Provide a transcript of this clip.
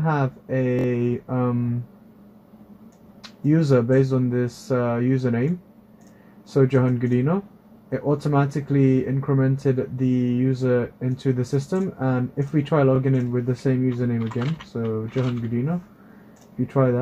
have a um, user based on this uh, username, so Johan Godinho, it automatically incremented the user into the system. And if we try logging in with the same username again, so Johan Godinho, if you try